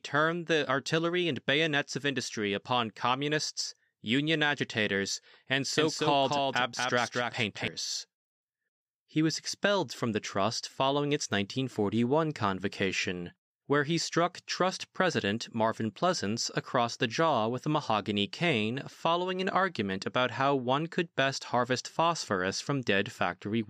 turn the artillery and bayonets of industry upon communists, union agitators, and so called abstract painters. He was expelled from the trust following its 1941 convocation where he struck Trust President Marvin Pleasance across the jaw with a mahogany cane following an argument about how one could best harvest phosphorus from dead factory